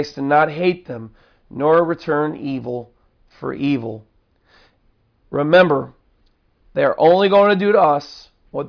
and not hate them, nor return evil for evil. Remember, they are only going to do to us what